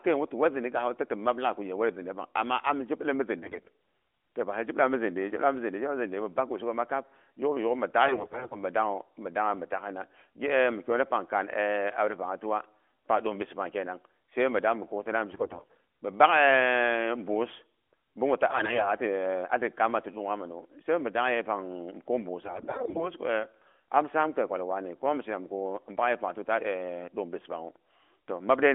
ti keign ti wat zindi keipanghu timap laghai ko ghe ware a zindi yepang, ama am'am zhi bilim mi bak zindighit. Yepang her zhi bilam a mi zindi, zhi bəloma mi zindi. Dami bak gwisi ghoma kab, miyax mi dangha yegu pan ko mi dangnghu. Mi dangha mi takhina. Gi mi kwila ko pang kaan aure, e aure pangha tim pang ɗung mbis pang kenang sai mi dangha dang mi shiko toh mi nebak buus, buu ngu ta anang ya'a ti ɗunghaminu, sai mi dang yepang, mi kura buusa, ga buus am sam kai kwal wani. Kuma mi shun ka mbakye buus pangu ta ɗung bis pangwi am maba du